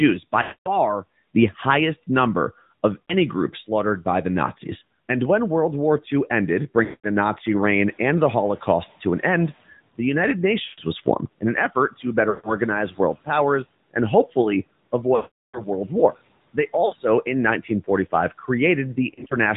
Jews, by far the highest number of any group slaughtered by the Nazis. And when World War II ended, bringing the Nazi reign and the Holocaust to an end, the United Nations was formed in an effort to better organize world powers and hopefully avoid world war. They also, in 1945, created the International